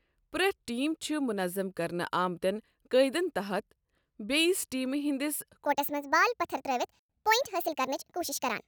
پرٛٮ۪تھ ٹیم چھ منظم کرنہٕ آمتٮ۪ن قٲیدن تحت بیٚیِس ٹیٖمہِ ہِنٛدِس كورٹس منٛز بال پتھر ترٛٲوِتھ پوینٛٹ حٲصِل کرنٕچہِ کوُشِش کَران ۔